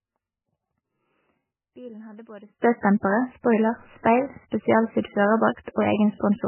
Bilen hadde både støtdempere, spoiler, speil, spesialsydd førerdrakt og egen sponsor.